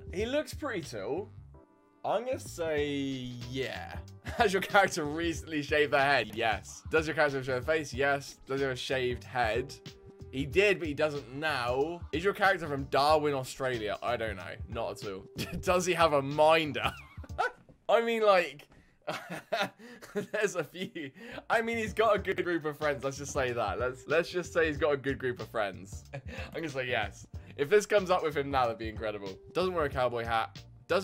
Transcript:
He looks pretty tall. I'm gonna say yeah. Has your character recently shaved their head? Yes. Does your character have a shaved face? Yes. Does he have a shaved head? He did, but he doesn't now. Is your character from Darwin, Australia? I don't know. Not at all. Does he have a minder? I mean, like... There's a few. I mean, he's got a good group of friends. Let's just say that. Let's let's just say he's got a good group of friends. I'm gonna say yes. If this comes up with him now, that'd be incredible. Doesn't wear a cowboy hat. Doesn't